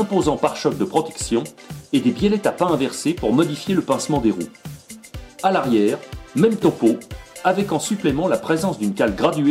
imposant pare-choc de protection et des biellettes à pas inversés pour modifier le pincement des roues. À l'arrière, même topo, avec en supplément la présence d'une cale graduée